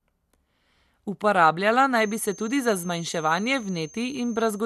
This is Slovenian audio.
Uporabljala naj bi se tudi za zmanjševanje vnetij in